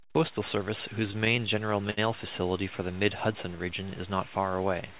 Postal Service, whose main general-mail facility for the mid-Hudson region is not far away.